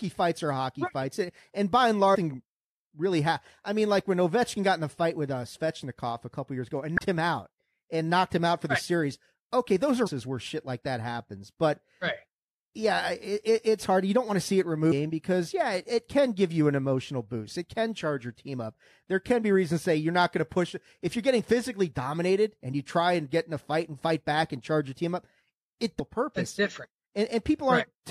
fights are hockey right. fights, and by and large, nothing really. Ha- I mean, like when Ovechkin got in a fight with uh, Svechnikov a couple years ago and knocked him out, and knocked him out for right. the series. Okay, those are occurrences where shit like that happens, but right yeah, it, it, it's hard. You don't want to see it removed game because, yeah, it, it, can give you an emotional boost. It can charge your team up. There can be reasons to say you're not going to push. If you're getting physically dominated and you try and get in a fight and fight back and charge your team up, it purpose. It's different. And, and people aren't right.